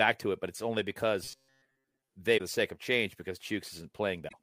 back to it, but it's only because they the sake of change because Chuks isn't playing well.